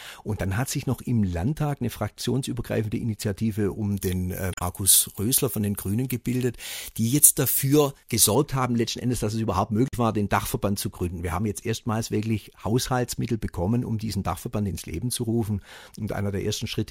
Und dann hat sich noch im Landtag eine fraktionsübergreifende Initiative um den äh, Markus Rösler von den Grünen gebildet, die jetzt dafür gesorgt haben, letzten Endes, dass es überhaupt möglich war, den Dachverband zu gründen. Wir haben jetzt erstmals wirklich Haushaltsmittel bekommen, um diesen Dachverband ins Leben zu rufen. Und einer der ersten Schritte